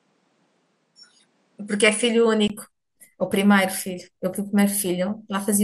porque é filho único, É o primeiro filho. Eu fui o primeiro filho, lá fazia